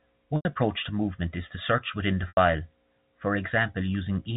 One approach to movement is to search within the file, for example using